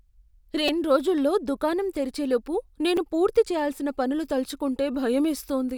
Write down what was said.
రెండ్రోజుల్లో దుకాణం తెరిచే లోపు నేను పూర్తి చేయాల్సిన పనులు తలచుకుంటే భయమేస్తోంది.